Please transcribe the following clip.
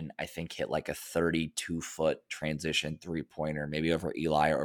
and I think hit like a 32 foot transition three pointer, maybe over Eli or